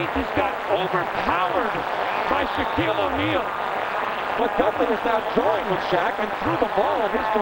just got overpowered by Shaquille O'Neal. But Dudley is now drawing with Shaq and threw the ball in his